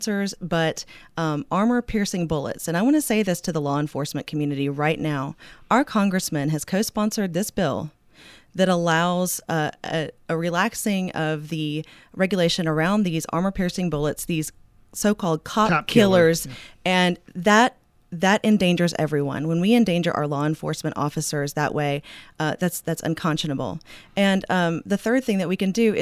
but um, armor piercing bullets. And I want to say this to the law enforcement community right now. Our congressman has co sponsored this bill that allows uh, a, a relaxing of the regulation around these armor piercing bullets, these so called cop, cop, killers. killers. Yeah. And that that endangers everyone. When we endanger our law enforcement officers that way, uh, that's that's unconscionable. And um, the third thing that we can do